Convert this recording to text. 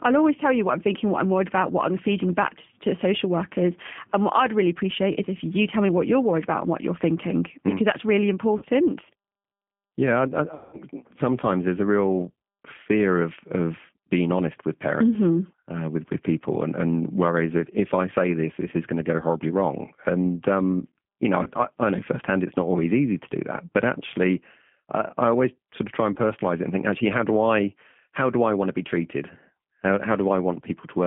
I'll always tell you what I'm thinking, what I'm worried about, what I'm feeding back to, to social workers. And what I'd really appreciate is if you tell me what you're worried about and what you're thinking, mm. because mm. that's really important. Yeah, I, think sometimes there's a real fear of of being honest with parents, mm-hmm. uh, with with people, and, and worries if, if I say this, this is going to go horribly wrong. And um, you know, I, I know firsthand it's not always easy to do that, but actually, uh, I always sort of try and personalize it and think, actually, how do I, how do I want to be treated? How, how do I want people to